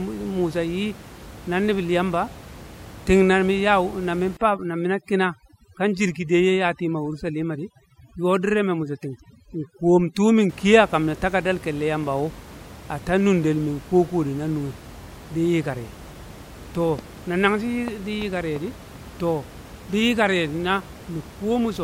musa nyi̱ na ni̱bi̱l yamba ti̱n na mi̱n ya wu̱ na mi̱na kan jirgije de̱yye̱ ya ti̱yi̱m a wulselima di̱, yo̱ di̱r re̱me̱ ti̱ng mi̱so̱ nku̱no̱m tu̱u̱ mi̱n ki̱ye̱ a kam ke̱lle̱ yamba wu̱ a ta nu̱nde̱l mi̱n ku̱wo̱ ku̱wo̱ de̱ na nu̱ngke̱ di̱n yi̱kar ye̱ to, na nangshi̱ di̱n yikar ye di̱ to, di̱n yi̱kar ye̱ na mi̱ ku̱wo̱n so